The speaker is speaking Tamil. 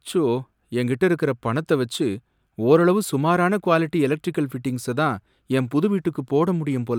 அச்சோ! என்கிட்ட இருக்குற பணத்த வச்சு ஓரளவு சுமாரான குவாலிடி எலக்டிரிக்கல் ஃபிட்டிங்ஸ தான் என் புது வீட்டுக்கு போட முடியும்